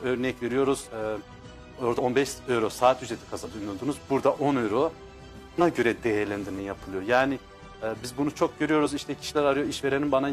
örnek veriyoruz. E, orada 15 euro saat ücreti kazanıyordunuz. Burada 10 euro. Buna göre değerlendirme yapılıyor. Yani e, biz bunu çok görüyoruz. İşte kişiler arıyor işverenin bana